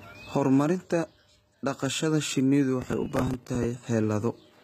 Horumarinta dhaqashada shinnidu waxay u baahan tahay xeelado.